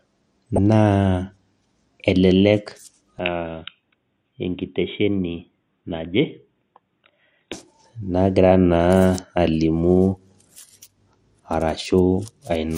naa elelek aa enkitesheni naje nagira naa alimu arashu